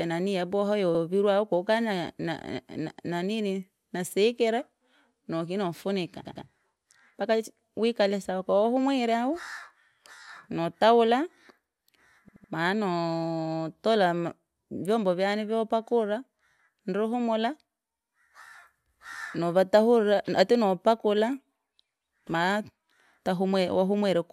nanii yaboha yavirwa au koukari na – na – nanini ni- nasikira, nokino nofunika, mpaka wich wikale sawa kowahumwire au notahula, manoo tola ma- vyombo vyani vya pakura, ndru humula, novatahurira atu nopakula, ma- tahumwe wahumwire